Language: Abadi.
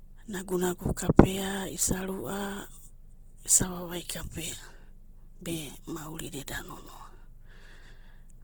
nagu'nagu kapea isa, rua isa vavai kapea, be maurida eda nonoa,